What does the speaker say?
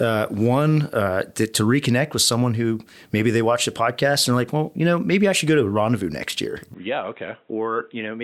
uh, one uh, to, to, reconnect with someone who maybe they watched the podcast and they're like, well, you know, maybe I should go to a rendezvous next year. Yeah, okay. Or you know,